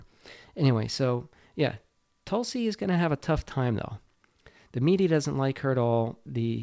Anyway, so yeah, Tulsi is going to have a tough time though. The media doesn't like her at all. The